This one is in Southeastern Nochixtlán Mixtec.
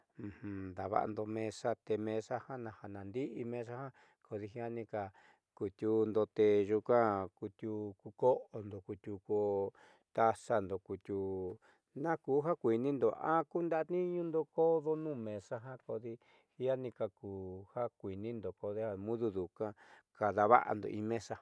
daava'ando mesa te mesa ja naandi'i mesa ja kojianika kuutiundo te nyuuka kuutiuu ku koando kuutiuu ku tazando kuutiuu nakuu jaa kuiinindo a kundaatni'inundo kodo nuun mesa kodi jiaani ka ku ja kui'inindo kodeja mudu nduuka ka daava'ando in mesa.